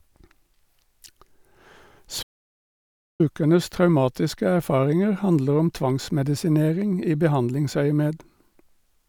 brukernes traumatiske erfaringer handler om tvangsmedisinering i behandlingsøyemed.